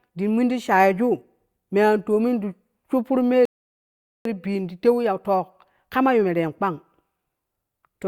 ti men ti shayeju, me an tomin ti shupuru min an biju in ti tewe ya ka ma yu meren kpang to